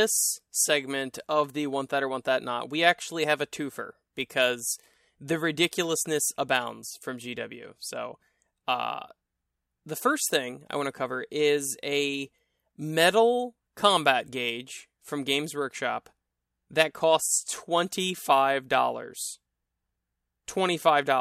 this segment of the want That or want That Not, we actually have a twofer because the ridiculousness abounds from GW. So, uh, the first thing I want to cover is a metal combat gauge from Games Workshop that costs $25. $25.